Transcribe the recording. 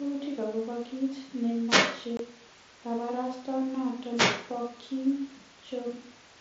tebutiik agobo kiit nemeche kabarastaenoto bo Kim Jong